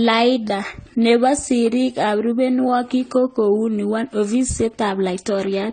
Laida. nepo siriik ak rupeihwokik ko kouni;1.Ofisit ap Laitoriat.